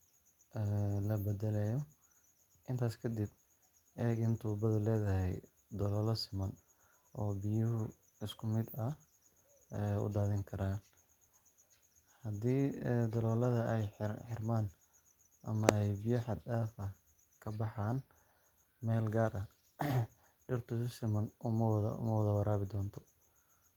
aya labadalaya, intas kadib eg in tubada ledahay dolola siman oo biyuhu iskumid ay udaminkaraan, hadi ay dalolada ay hirmaan ama ay biya had daaf ah kabahaan mel gaar ah diirtu si siman umawada warabi donto,